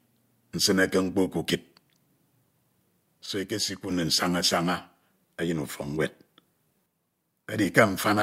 nsineke mkpo ke ukid so ekekuud nim saña saña eyin utọk nwed, edi ke mfan